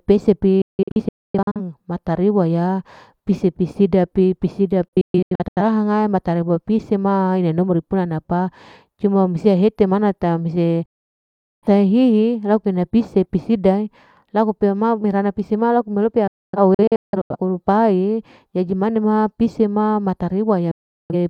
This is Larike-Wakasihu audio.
mepese pi pise ma kang matari waya. pisedapi pisida pi matarahang mae matara dua pise ma mae na nomor, mana puna napa cuman musia hete, hete manata hese sai hi hiter napise pisida, laku beoma merana pesema melope mekau riya, riya ka aku rupai jadi mane ma pise ma mata riwaya